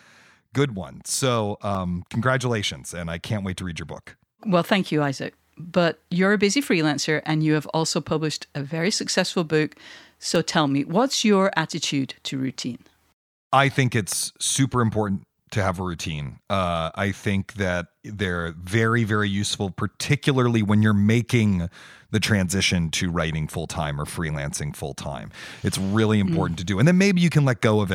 good one. So um, congratulations. And I can't wait to read your book. Well, thank you, Isaac but you're a busy freelancer and you have also published a very successful book. So tell me, what's your attitude to routine? I think it's super important to have a routine. Uh, I think that they're very very useful particularly when you're making the transition to writing full time or freelancing full time it's really mm. important mm. to do and then maybe you can let go of